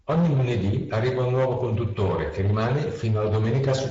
Ogni lunedì arriva un nuovo conduttore che rimane fino alla domenica